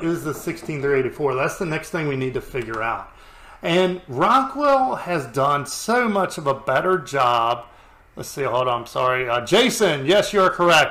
is the 16384? That's the next thing we need to figure out. And Rockwell has done so much of a better job Let's see. Hold on. I'm sorry. Uh, Jason, yes, you're correct.